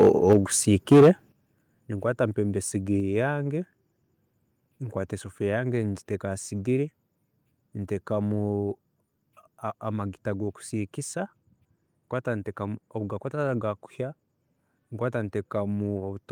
ogusiikire, ninkwaata mpemba esigiri yange, nkwaata esefuriya yange ngiteeka ha sigiri, nteekamu amagita gokusiikisa, nkwaata ntekamu, obugakumara kushya, nkwaata ntekamu